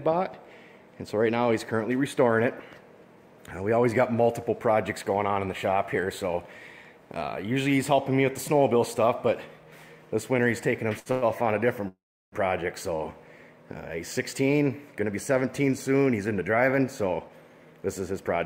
bought. And so right now he's currently restoring it. Uh, we always got multiple projects going on in the shop here, so uh, usually he's helping me with the snowmobile stuff, but this winter he's taking himself on a different project, so uh, he's 16, gonna be 17 soon, he's into driving, so this is his project